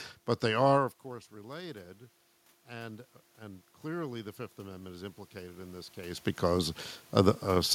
but they are, of course, related. And, and clearly, the Fifth Amendment is implicated in this case because the uh,